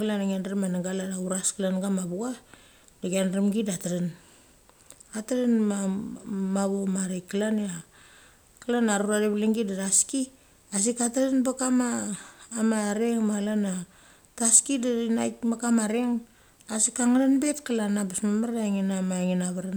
klan cha nge drem uras klan kama vucha, de cha drem ki da tethin a tethin mavo marik klan cha a rura thi valangi da thes ki, a sik a tethin be kama reng ma chlan cha theski de teski de chinaik met ka ma reng a sik athin bet klan abes mamar ngi cha veren,